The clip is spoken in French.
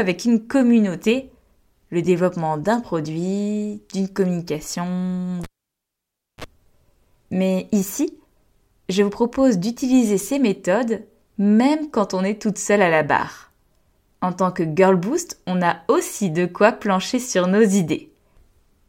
avec une communauté le développement d'un produit, d'une communication, Mais ici, je vous propose d'utiliser ces méthodes même quand on est toute seule à la barre. En tant que Girl Boost, on a aussi de quoi plancher sur nos idées.